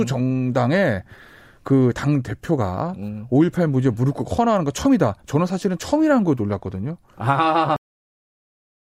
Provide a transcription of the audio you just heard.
음. 정당의 그당 대표가 음. 5.18 문제 무릎 꿇고 헌화하는 거 처음이다. 저는 사실은 처음이라는 걸 놀랐거든요. 아 처음이라는